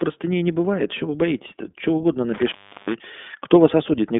простыней не бывает. Чего вы боитесь-то? Чего угодно Кто вас осудит?